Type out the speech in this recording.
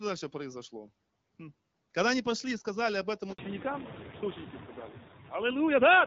дальше произошло? Хм. Когда они пошли и сказали об этом ученикам, что ученики сказали? Аллилуйя, да,